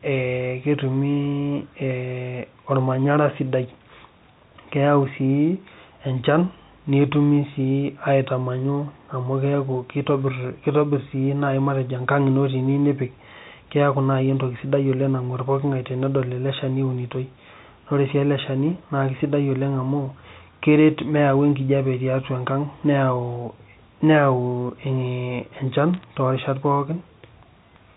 eeh ketumii eeh olmanyara sidai keyau sii enchan netumi sii aitamanyu amu keaku keitobirr, keitobirr sii nai matejo enkang' ino tiniyu nipik. Keaku nai entoki sidai oleng' nang'uarr pooking'ai tenedol ele shani eunitoi. Ore sii ele shani naakesidai oleng' amu keret meyau enkijape tiatua enkang' neyau, neyauu, [iih] enchan torishat pookin.